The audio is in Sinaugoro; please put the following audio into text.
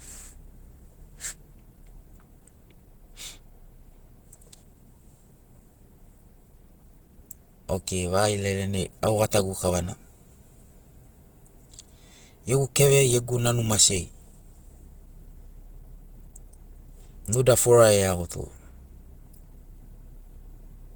Okei vaga ilailanai au gatagu. kavana gegu keveai gegu nanu maseai nuda forarai aiagoto